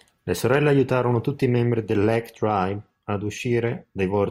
Le sorelle aiutarono tutti i membri dell'Hack Tribe a uscire dai vortici